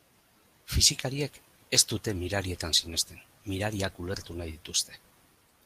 Fisikariek ez dute mirarietan sinesten, mirariak ulertu nahi dituzte.